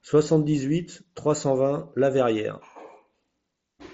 soixante-dix-huit, trois cent vingt, La Verrière